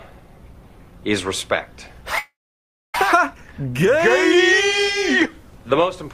is respect. Ha! Gay. Gay. The most